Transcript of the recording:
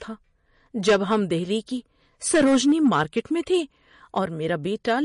تھا جب ہم دہلی کی سروجنی مارکیٹ میں تھے اور میرا بیٹا